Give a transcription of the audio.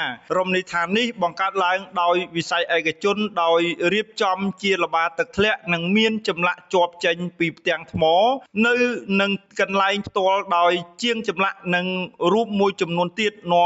រមណីយដ្ឋាននេះបង្កើតឡើងដោយវិស័យឯកជនដោយរៀបចំជាលបាទឹកធ្លាក់និងមានចម្លាក់ជាប់ចេញពីផ្ទាំងថ្មនៅនឹងកន្លែងផ្ទាល់ដោយជាងចម្លាក់និងរូបមួយចំនួនទៀតនា